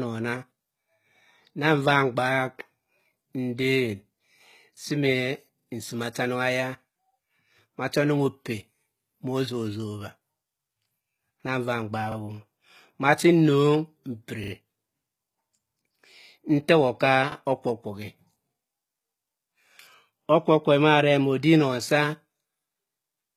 amonorna na nva mgbaak ndem si imi si macha anong eya, macha onong ope mo zo zowa na nva mgbaak-o macha nnong mpiri, nto ewott ka okwokwohi e okwokwohi ma arr'e me odo enom sa